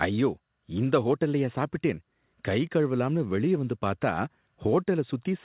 ஐயோ! இந்த ஹோட்டல்லையா சாப்பிட்டேன்! கை கழுவலாம்னு வெளிய வந்து பாத்தா ஹோட்டல சுத்தி